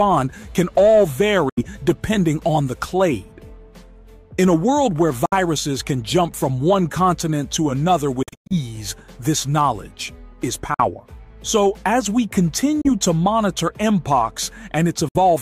respond can all vary depending on the clade. In a world where viruses can jump from one continent to another with ease, this knowledge is power. So, as we continue to monitor Mpox and its evolving